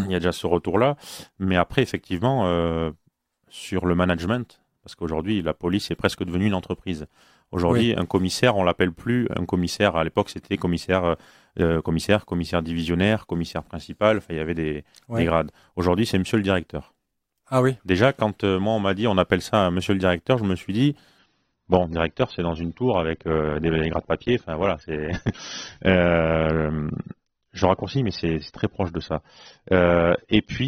y a déjà ce retour-là. Mais après, effectivement, euh, sur le management, parce qu'aujourd'hui, la police est presque devenue une entreprise. Aujourd'hui, un commissaire, on l'appelle plus un commissaire. À l'époque, c'était commissaire, euh, commissaire, commissaire divisionnaire, commissaire principal. Enfin, il y avait des, des grades. Aujourd'hui, c'est monsieur le directeur. Ah oui. Déjà, quand euh, moi, on m'a dit, on appelle ça monsieur le directeur, je me suis dit, Bon, directeur, c'est dans une tour avec des, grades papier. Enfin, voilà, c'est. je raccourcis, mais c'est très proche de ça. Euh, et puis